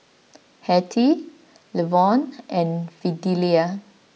Hattie Levon and Fidelia